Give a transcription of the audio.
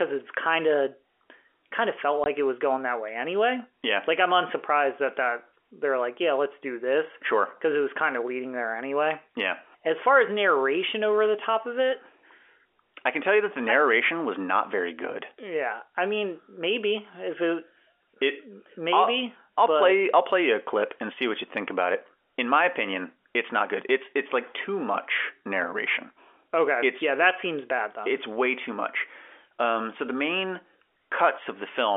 because it's kind of kind of felt like it was going that way anyway. Yeah. Like I'm unsurprised that that they're like, yeah, let's do this. Sure. Because it was kind of leading there anyway. Yeah. As far as narration over the top of it, I can tell you that the narration I, was not very good. Yeah. I mean, maybe if it it maybe I'll, I'll but... play I'll play you a clip and see what you think about it. In my opinion, it's not good. It's it's like too much narration. Okay. It's, yeah, that seems bad though. It's way too much. Um, so the main cuts of the film